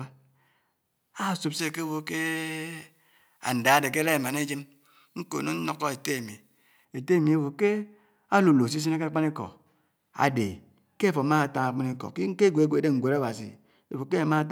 ásop sè áké bò kè ándá ádé kè èná emáná iyèm, nkòhnò ndókó ètté ámi, ètté ámi ábò kè àlulu si sinè kè ákpánikò ádè kè áfó ámátáng ákpánikò